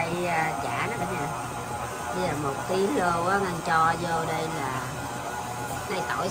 quay à, chả nữa cả nhà bây giờ một tí lô á ngân cho vô đây là đây tỏi